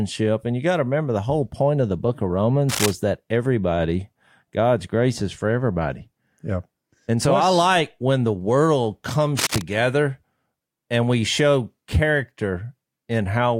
and you got to remember the whole point of the book of romans was that everybody god's grace is for everybody yeah and so Plus, i like when the world comes together and we show character in how